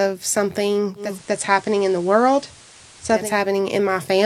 of something that's happening in the world, something that's happening in my